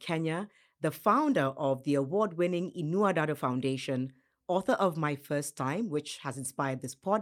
Kenya, the founder of the award winning Inua Dada Foundation, author of My First Time, which has inspired this